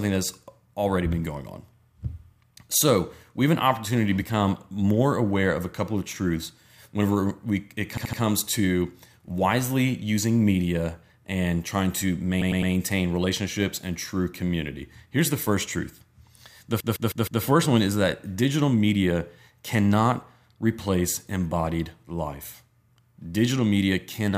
that's already been going on. So we have an opportunity to become more aware of a couple of truths whenever we, it comes to wisely using media and trying to maintain relationships and true community. Here's the first truth the first one is that digital media cannot replace embodied life digital media cannot